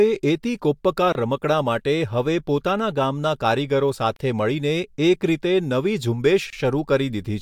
એતી કોપ્પકા રમકડાં માટે હવે પોતાના ગામના કારીગરો સાથે મળીને એક રીતે નવી ઝૂંબેશ શરૂ કરી દીધી